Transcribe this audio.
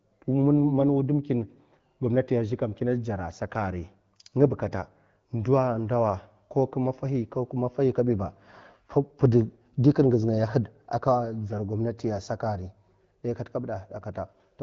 kina d'dzara a' saka'a, a, ri ngab kata ndo a, ndowa ko kuma maffahi ba pid di karngiz ngaya had a' ka dzaw gwamnati a'ri a sak de kat kabda arai kata